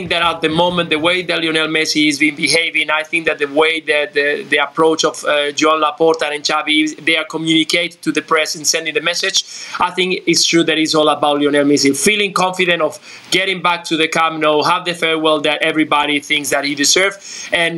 that at the moment, the way that Lionel Messi is been behaving, I think that the way that the, the approach of uh, Joan Laporta and Xavi, they are communicating to the press and sending the message I think it's true that it's all about Lionel Messi feeling confident of getting back to the Camp Nou, have the farewell that everybody thinks that he deserves, and